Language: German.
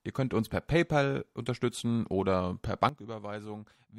Ihr könnt uns per PayPal unterstützen oder per Banküberweisung, wie